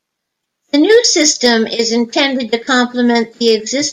The new system is intended to complement the existing